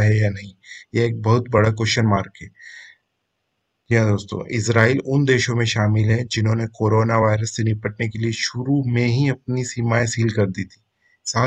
है या नहीं यह एक बहुत बड़ा क्वेश्चन मार्क है या दोस्तों इसराइल उन देशों में शामिल है जिन्होंने कोरोना वायरस से निपटने के लिए शुरू में ही अपनी सीमाएं सील कर दी थी साथ